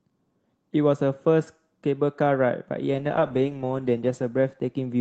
it was her first cable car ride but it ended up being more than just a breathtaking